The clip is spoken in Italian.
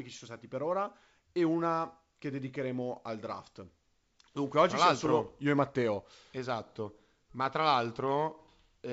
che ci sono stati per ora, e una che dedicheremo al draft. Dunque, oggi sono solo io e Matteo. Esatto. Ma tra l'altro,